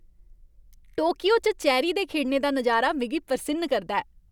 Tokyo च cherry दे खिड़ने दा नजारा मिगी परसिन्न करदा ऐ।